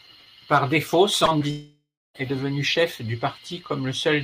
Par défaut, Sandy est devenu chef du parti comme le seul